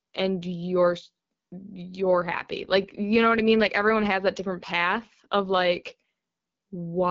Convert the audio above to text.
and you're you're happy. Like you know what I mean? Like everyone has that different path of like why